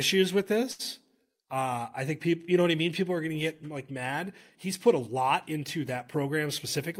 issues with this. Uh, I think people, you know what I mean. People are going to get like mad. He's put a lot into that program specifically.